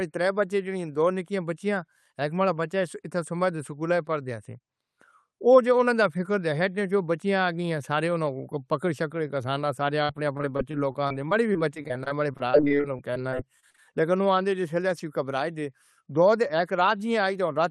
ترے بچے جو دو نیکیاں بچیاں اک مالا بچہ تھا، سمجھ سکول پڑھتے تھے۔ وہ جب اُن کا فکر بچیاں گئی ہے سارے پکڑ کر کے سارے اپنے اپنے بچے لوکل ماری بھی بچے کہنا ہے۔ میرے بھرات گِری کہنا لیکر آنند جیسے گھبرائے دے۔ دو اک رات جی آئی راتی